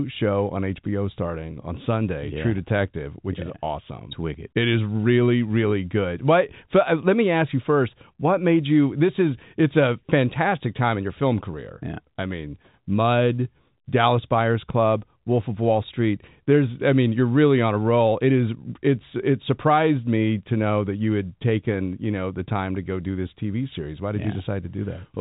show on HBO starting on Sunday, yeah. True Detective, which yeah. is awesome. It's wicked. It is really, really good. What? F- uh, let me ask you first. What made you? This is. It's a fantastic time in your film career. Yeah. I mean, Mud, Dallas Buyers Club. Wolf of Wall Street. There's, I mean, you're really on a roll. It is, it's, it surprised me to know that you had taken, you know, the time to go do this TV series. Why did yeah. you decide to do that? Well,